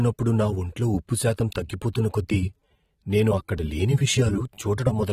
నా ఒంట్లో ఉప్పుశాతం తగ్గిపోతున్న కొద్దీ, నేను అక్కడ లేని విషయాలు చూడటం